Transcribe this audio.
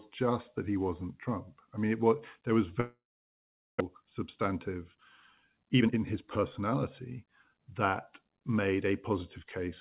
just that he wasn't Trump. I mean, it was there was very substantive even in his personality, that made a positive case